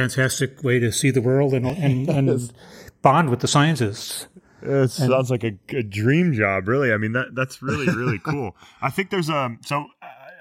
fantastic way to see the world and and, and bond with the scientists. It sounds like a, a, dream job, really. I mean that that's really really cool. I think there's a so I,